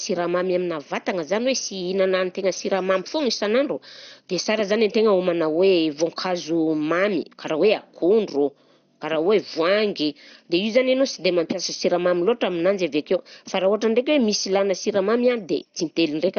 siramamy amina vatagna zany hoe tsy hihinanan-tegna siramamy foagna isan'andro dia sara izany antegna homana hoe voankazo mamy karaha hoe akondro, karaha hoe voangy, dia io zany ianao sy dia mampiasa siramamy loatra aminanjy avy akeo fa raha ohatra ndraika hoe misy ilana siramamy an dia tintely ndraika